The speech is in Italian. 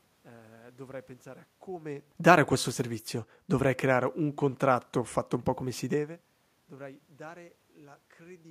eh, dovrai pensare a come dare questo servizio, dovrai creare un contratto fatto un po' come si deve, dovrai dare la